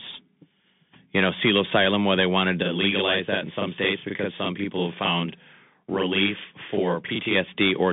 You know, psilocybin, where they wanted to legalize that in some states because some people have found relief for PTSD or